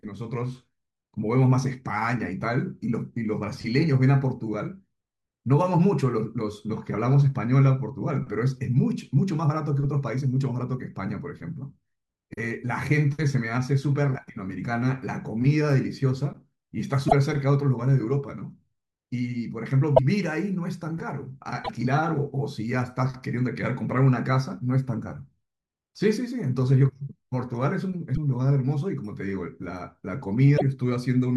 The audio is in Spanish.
que nosotros, como vemos más España y tal, y los, y los brasileños ven a Portugal, no vamos mucho los, los, los que hablamos español a Portugal, pero es, es mucho, mucho más barato que otros países, mucho más barato que España, por ejemplo eh, la gente se me hace súper latinoamericana, la comida deliciosa y está súper cerca de otros lugares de Europa, ¿no? Y, por ejemplo, vivir ahí no es tan caro. A- alquilar o, o si ya estás queriendo quedar, comprar una casa, no es tan caro. Sí, sí, sí. Entonces yo, Portugal es un, es un lugar hermoso y como te digo, la, la comida, yo estuve haciendo